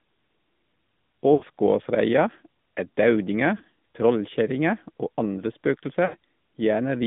Åsgårdsreia er daudinger, trollkjerringer, og andre spøkelser, gjerne